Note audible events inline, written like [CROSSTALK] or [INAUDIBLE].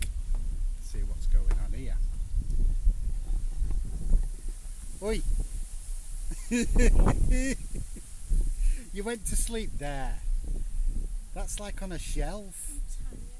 see what's going on here. Oi! [LAUGHS] you went to sleep there. That's like on a shelf.